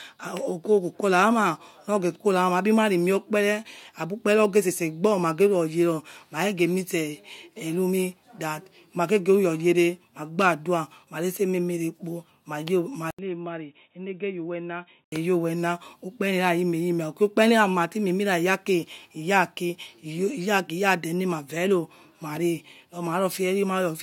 aibo rogho kora aima loge kora aima aibe mare moi ukpe re aibu ukpere ghe itse itse aibo magi yo yere, mage ikhor yere magbadua'a mare maie ighe yo wena iyowena ukpere lira yime, lyime okho kici ukpere hya mati yaki iyaki iya dele'ma vare ero iyo ma refie yere